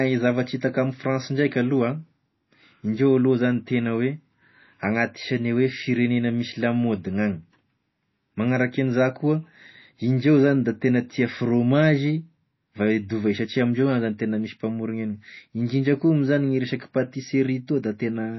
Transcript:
i zavatry hitako ame Fransa ndraika aloha an, indreo aloha zany tena hoe agnisagne hoe firegnena misy lamaody gn'agny, magnaraky agn'iza koa, indreo zany tena tia fromazy vao e divay, satria amindreo any zany tena misy mpamorogny agn'io, indrindra koa moa zany gny resaky patisserie toy da tena